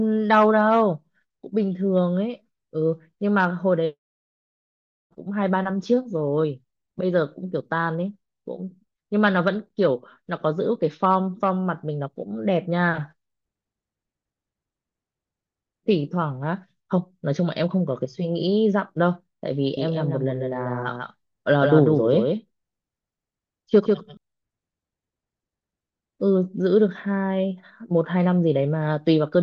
không đau đâu, cũng bình thường ấy. Ừ, nhưng mà hồi đấy cũng hai ba năm trước rồi. Bây giờ cũng kiểu tan ấy, cũng nhưng mà nó vẫn kiểu nó có giữ cái form form mặt mình nó cũng đẹp nha. thỉnh thoảng á không nói chung là em không có cái suy nghĩ dặm đâu tại vì em làm một lần là là đủ rồi ấy. chưa có ừ, giữ được hai một hai năm gì đấy mà tùy vào cơ